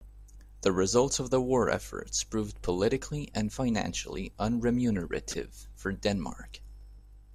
The results of the war efforts proved politically and financially unremunerative for Denmark.